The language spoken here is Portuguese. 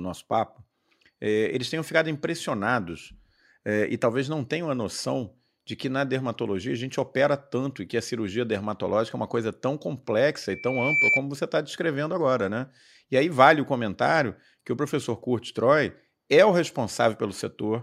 nosso papo, é, eles tenham ficado impressionados é, e talvez não tenham a noção de que na dermatologia a gente opera tanto e que a cirurgia dermatológica é uma coisa tão complexa e tão ampla como você está descrevendo agora, né? E aí vale o comentário que o professor Kurt Troy é o responsável pelo setor